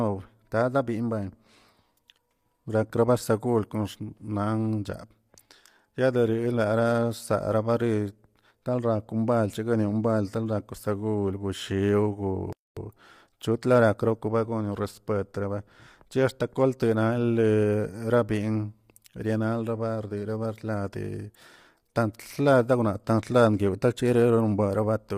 ninobrə tada binbuen wraka basegul kon man chaab yaderi ralaa saara barii tal romba chegal tambal segur gushiugoo chotrara gotrabagono spetraba, chexta koltena le rabin erianalbaderb nabarlade tantgjladdeuna tantlandyuw tacher yombuer rabarato.